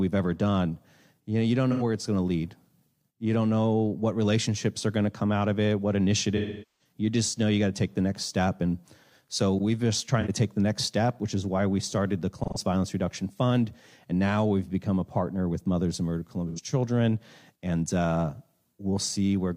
we've ever done. You know, you don't know where it's going to lead. You don't know what relationships are going to come out of it, what initiatives. You just know you got to take the next step. And so we've just trying to take the next step, which is why we started the Columbus Violence Reduction Fund. And now we've become a partner with Mothers of Murdered Columbus Children. And uh, we'll see where